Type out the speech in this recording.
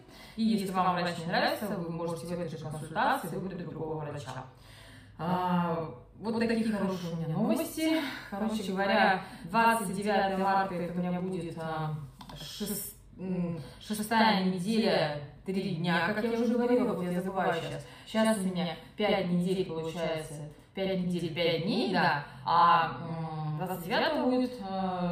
И если вам врач не нравится, вы можете в этой же консультации выбрать другого врача. А, вот такие хорошие у меня новости. Короче говоря, 29 марта это у меня будет а, шест... шестая неделя, три дня, как я уже говорила, вот я забываю сейчас. Сейчас у меня пять недель получается, пять недель, пять дней, да, а 29 будет 6